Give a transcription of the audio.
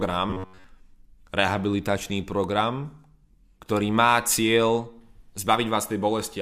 program, rehabilitačný program, ktorý má cieľ zbaviť vás tej bolesti,